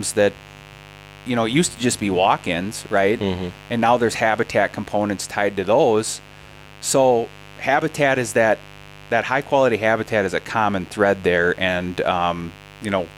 that you know it used to just be walk-ins, right? Mm-hmm. And now there's habitat components tied to those. So habitat is that that high quality habitat is a common thread there, and um, you know.